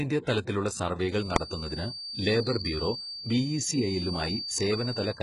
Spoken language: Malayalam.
തലത്തിലുള്ള സർവേകൾ നടത്തുന്നതിന് ലേബർ ബ്യൂറോ ബിഇസിഐല്ലുമായി സേവനതല